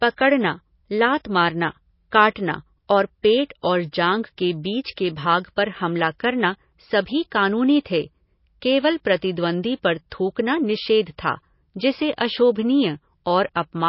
पकड़ना, लात मारना, काटना और पेट और जांघ के बीच के भाग पर हमला करना सभी कानूनी थे, केवल प्रतिद्वंद्वी पर थूकना निषेध था जिसे अशोभनीय और